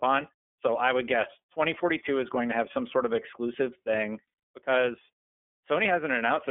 on. So I would guess 2042 is going to have some sort of exclusive thing because Sony hasn't announced they're